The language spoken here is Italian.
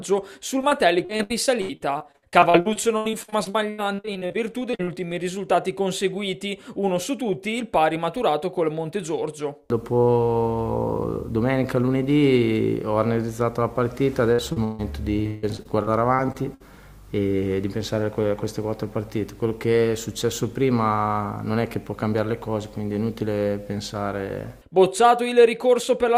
sul Matelica in risalita. Cavalluccio non in forma smagliante in virtù degli ultimi risultati conseguiti, uno su tutti il pari maturato col Monte Giorgio. Dopo domenica, lunedì ho analizzato la partita, adesso è il momento di guardare avanti, e di pensare a queste quattro partite. Quello che è successo prima non è che può cambiare le cose, quindi è inutile pensare. Bocciato il ricorso per la